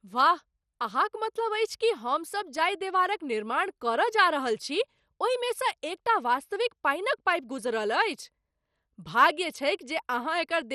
वाह, अहाँक मतलब अछि कि हम सब जाहिं देवारक निर्माण करय जाऽ रहल छी, ओहि मेसँ एकटा वास्तविक पानीक पाइप गुजरल अछि? भाग्य छै जे अहाँ एकर